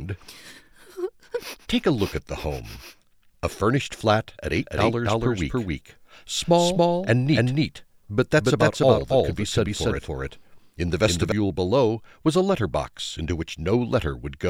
take a look at the home. A furnished flat at $8 per week. Small and neat, but that's about all that could be said for it. In the vestibule below was a letter box into which no letter would